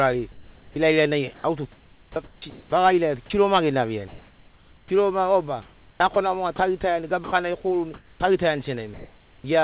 korari ilailanai au tu vaga ilailanai tu kiroma genai aveiani kiroma o ba tako moga tagitaiani gabakana ekoruni ta gitaiani senagina gia